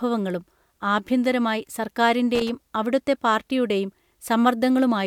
അനുഭവങ്ങളും ആഭ്യന്തരമായി സർക്കാരിൻറെയും അവിടുത്തെ പാർട്ടിയുടേയും സമ്മർദങ്ങളുമായിരുന്നു